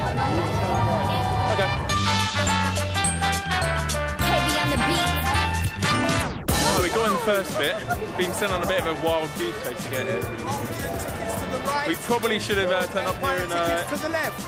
right. Okay. So oh, we got in the first bit. Been sent on a bit of a wild goose chase to get here. We probably should have uh, turned up here in uh,